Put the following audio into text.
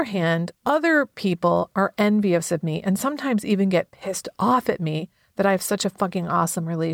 hand, other people are envious of me and sometimes even get pissed off at me that I have such a fucking awesome